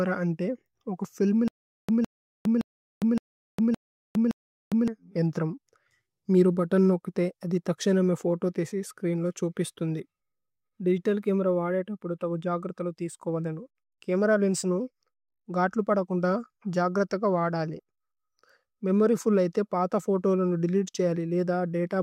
അന്തേ ഓകു ഫില്മി ഏന്ത്രമു മീരു। ബുത്തോന് നോകുതേ അദി തക്ശേനമേ ഫോതോ തേസി സ്ച്രീന്ലോ। ഛുപിസ്തുന്ദി ദിഗിതല് ചമേര വാദേതക്പുദുതഗു। ജഗ്രുഥലു തീസുകുവലേനു ഛമേര ലേന്സ്നു ഗാത്ലു। പദകുന്ദ ജഗ്രുഥഗ വാദലി മേമോര്യ് ഫുല്ല് ഐഥേ। പാഥ ഫോതോലനി ദേലേതേ ഛയലി ലേഇധ ദത।